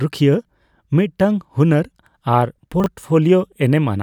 ᱨᱩᱠᱷᱤᱭᱟᱹ ᱢᱤᱫᱴᱟᱝ ᱦᱩᱱᱟᱹᱨᱟᱱ ᱯᱳᱨᱴᱯᱷᱳᱞᱤᱣᱳ ᱮᱱᱮᱢ